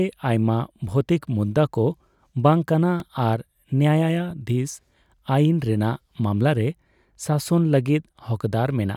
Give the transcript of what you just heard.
ᱟᱭᱢᱟ ᱵᱷᱚᱣᱛᱤᱠ ᱢᱩᱫᱫᱟᱹ ᱫᱚ ᱵᱟᱝ ᱠᱟᱱᱟ ᱟᱨ ᱱᱟᱭᱟᱭᱟᱫᱷᱤᱥ ᱟᱹᱭᱤᱱ ᱨᱮᱱᱟᱜ ᱢᱟᱢᱞᱟ ᱨᱮ ᱥᱟᱥᱚᱱ ᱞᱟᱹᱜᱤᱫ ᱦᱚᱠᱫᱟᱨ ᱢᱮᱱᱟᱜᱼᱟ